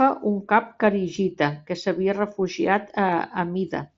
un cap kharigita que s'havia refugiat a Amida.